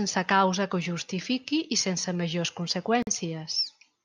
sense causa que ho justifiqui i sense majors conseqüències.